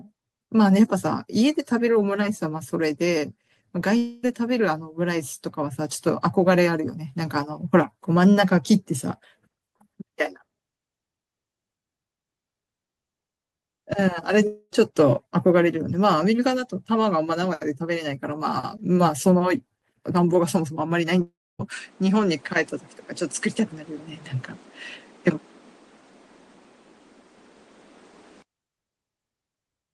あ、まあね、やっぱさ、家で食べるオムライスはまあそれで、外で食べるあのオムライスとかはさ、ちょっと憧れあるよね。なんかあの、ほら、こう真ん中切ってさ、みたいな。うん、あれちょっと憧れるよね。まあ、アメリカだと卵があんま生で食べれないから、まあ、まあ、その願望がそもそもあんまりないん日本に帰った時とかちょっと作りたくなるよね。なんか。でも